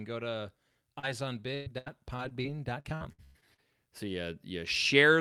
go to eyesonbig.podbean.com. So you you share